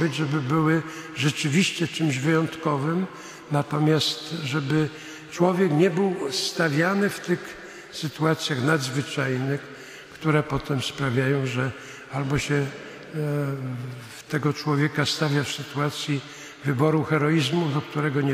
być, żeby były rzeczywiście czymś wyjątkowym, natomiast żeby człowiek nie był stawiany w tych sytuacjach nadzwyczajnych, które potem sprawiają, że albo się e, tego człowieka stawia w sytuacji wyboru heroizmu, do którego nie